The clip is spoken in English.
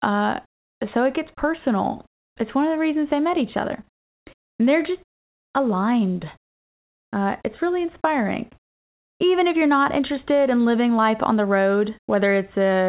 Uh, so it gets personal. It's one of the reasons they met each other. And they're just aligned. Uh, it's really inspiring even if you're not interested in living life on the road, whether it's a